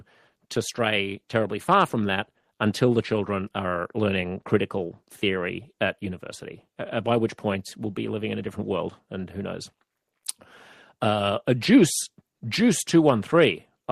to stray terribly far from that until the children are learning critical theory at university, uh, uh, by which point we'll be living in a different world, and who knows. Uh, a juice, juice two one three